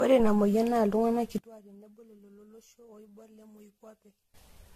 Ore ina moyian naa iltung'ana kituak tenebo lelo lolosho oiborr le moikuape.